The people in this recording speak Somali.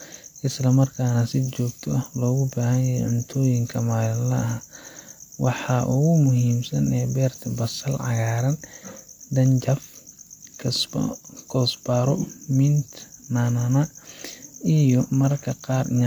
isla markaana si joogto ah loogu baahan yahay cuntooyinka maalinlaha ah. Waxaa ugu muhiimsan oo aan beertay basal cagaaran, dhanjaf koosbaro, minti na’na’a iyo mararka qaar